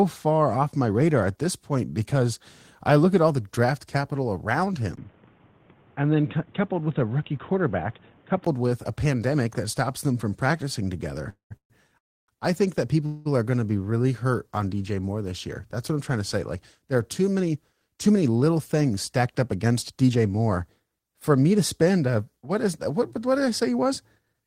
far off my radar at this point because I look at all the draft capital around him. And then, coupled with a rookie quarterback, coupled with a pandemic that stops them from practicing together, I think that people are going to be really hurt on DJ Moore this year. That's what I'm trying to say. Like, there are too many, too many little things stacked up against DJ Moore for me to spend a what is that? What what did I say he was?